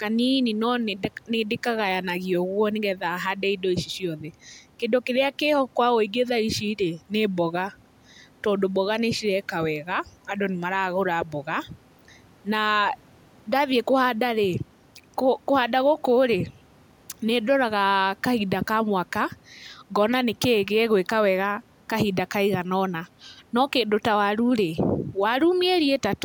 kanini no nĩ ndĩkagayanagia ũguo nĩgetha hande indo ici ciothe. Kindũ kĩrĩa kĩho kwa ũingĩ tha ici-rĩ nĩ mboga tondũ mboga nĩ ireka wega, andũ nĩ maragũra mboga na ndathiĩ kũhanda-rĩ, kũhanda gũkũ-rĩ nĩndoraga kahinda ka mwaka ngona nĩkĩ gĩgũĩka wega kahinda kaigana o ũna, no kĩndu ta waru-rĩ, waru mĩeri ĩtatũ